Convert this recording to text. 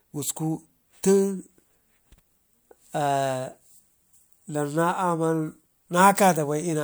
kusku tun dlam na aman nakada bai i'na